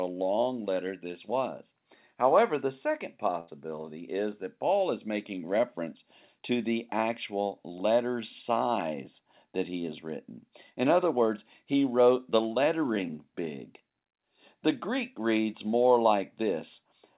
a long letter this was. However, the second possibility is that Paul is making reference to the actual letter size that he has written. In other words, he wrote the lettering big. The Greek reads more like this